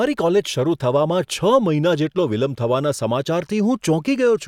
અમારી કોલેજ શરુ થવામાં છ મહિના જેટલો વિલંબ થવાના સમાચારથી હું ચોંકી ગયો